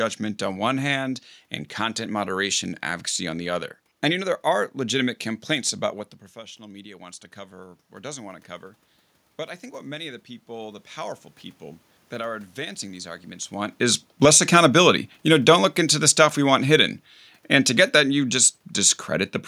judgment on one hand and content moderation advocacy on the other. And you know, there are legitimate complaints about what the professional media wants to cover or doesn't want to cover. But I think what many of the people, the powerful people that are advancing these arguments want is less accountability. You know, don't look into the stuff we want hidden. And to get that, you just discredit the